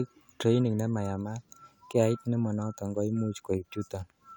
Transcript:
training nemayamat, geait nemonoton koimuch koib chuton